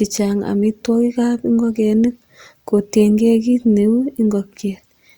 chechang amitwogiik ab ingogenik kotienge kit neu ingokyet,